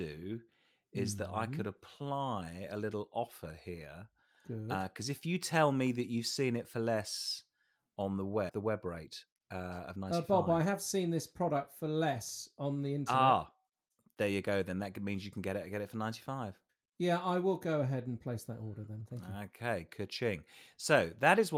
do is mm. that I mm-hmm. could apply a little offer here. Because uh, if you tell me that you've seen it for less on the web, the web rate uh, of 95. Uh, Bob, I have seen this product for less on the internet. Ah, there you go. Then that means you can get it get it for 95. Yeah, I will go ahead and place that order then. Thank you. Okay, ka-ching. So that is